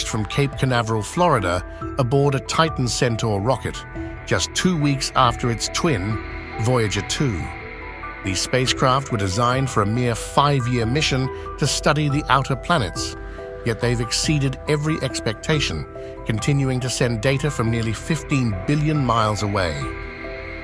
from Cape Canaveral, Florida, aboard a Titan Centaur rocket, just two weeks after its twin, Voyager 2. These spacecraft were designed for a mere five-year mission to study the outer planets, yet they've exceeded every expectation, continuing to send data from nearly 15 billion miles away.